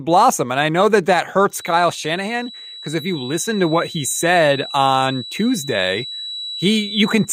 blossom. And I know that that hurts Kyle Shanahan because if you listen to what he said on Tuesday, he you can